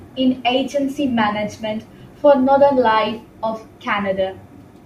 in agency management for Northern Life of Canada.